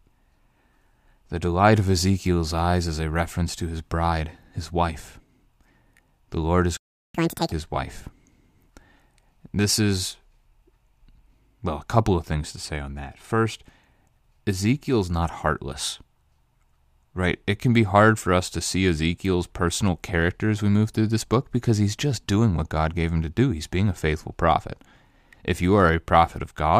The delight of Ezekiel's eyes is a reference to his bride, his wife. The Lord is going to take his wife. This is, well, a couple of things to say on that. First, Ezekiel's not heartless, right? It can be hard for us to see Ezekiel's personal character as we move through this book because he's just doing what God gave him to do. He's being a faithful prophet. If you are a prophet of God,